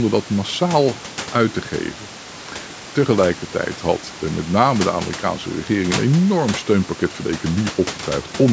dat massaal uit te geven. Tegelijkertijd had eh, met name de Amerikaanse regering een enorm steunpakket voor de economie opgetuigd om